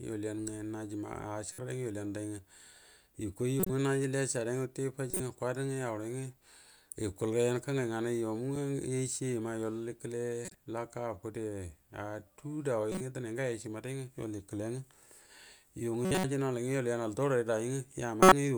yual yan ngwə, naj acəar day ngwo yual yan ngwo nai yu ngwo wate najii lessa ngwə yəma yəfaji ngwa kwade yauray ngwə iti kuəl ga yan kangay nganay you mu ngwə yəcə yema yual yəkəla laka fude a tu dauway ngwa yacie ma dagay ngwə yual yəkəle ngawə yu ngwa ya jirnal ngwə, yual yənal duaray rə dayyie ngwə yama ngwə yu